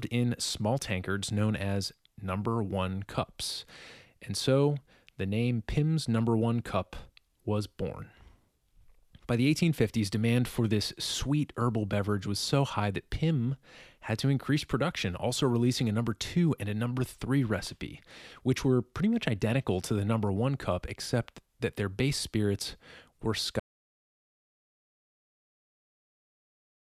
in small tankards known as number one cups, and so the name Pimm's number one cup was born. By the 1850s, demand for this sweet herbal beverage was so high that Pimm had to increase production, also releasing a number two and a number three recipe, which were pretty much identical to the number one cup, except that their base spirits were scotch